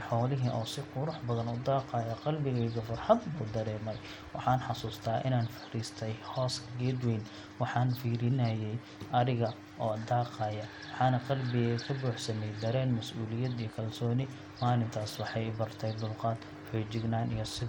xoolihii oo si qurux badan u daaqaya, qalbigayga farxad buu dareemay. Waxaan xasuustaa inaan fadhiistay hooska geed weyn, waxaan fiirinayay adhiga oo daaqaya, waxaana qalbigayga ka buuxsamay dareen mas’uuliyad iyo kalsooni. Maalintaas waxay i bartay dulqaad, feejignaan, iyo sida